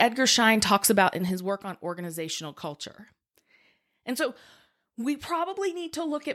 Edgar Schein talks about in his work on organizational culture. And so we probably need to look at